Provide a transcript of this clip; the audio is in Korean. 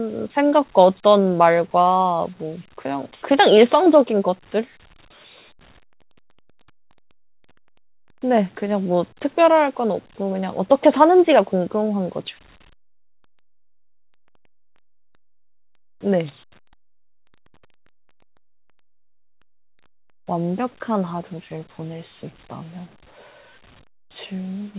생각과 어떤 말과 뭐 그냥 그냥 일상적인 것들? 네, 그냥 뭐 특별할 건 없고 그냥 어떻게 사는지가 궁금한 거죠. 네. 완벽한 하루를 보낼 수 있다면 질문이